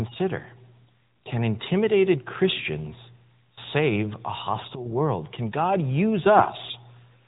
consider Can intimidated Christians save a hostile world? Can God use us